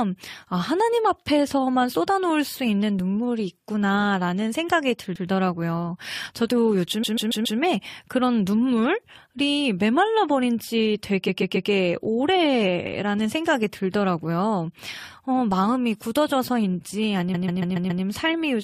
아, 하나님 앞에서만 쏟아놓을 수 있는 눈물이 있구나라는 생각이 들더라고요. 저도 요즘에 그런 눈물이 메말라 버린 지 되게 오래라는 생각이 들더라고요. 어, 마음이 굳어져서인지 아니면 삶이